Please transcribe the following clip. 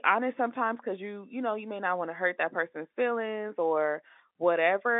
honest sometimes because you you know you may not want to hurt that person's feelings or whatever.